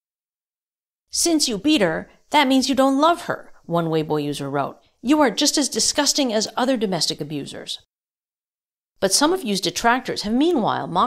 Since you beat her, that means you don't love her, one Weibo user wrote. You are just as disgusting as other domestic abusers. But some of Yu's detractors have meanwhile mocked